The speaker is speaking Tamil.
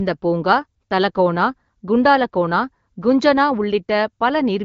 இந்தப் பூங்கா தலகோனா, குண்டாலகோனா, குஞ்சனா உள்ளிட்ட பல